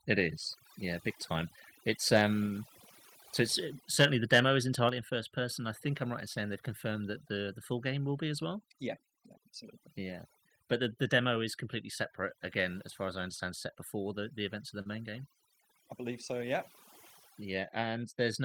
it is yeah big time it's um so it's uh, certainly the demo is entirely in first person. I think I'm right in saying they've confirmed that the the full game will be as well. Yeah, yeah, absolutely. Yeah, but the the demo is completely separate. Again, as far as I understand, set before the the events of the main game. I believe so. Yeah. Yeah, and there's